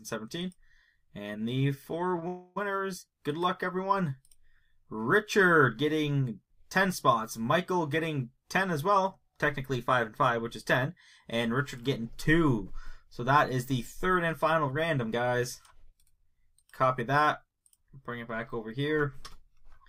2017. And the four winners, good luck everyone. Richard getting 10 spots, Michael getting 10 as well, technically 5 and 5, which is 10, and Richard getting 2. So that is the third and final random, guys. Copy that. Bring it back over here.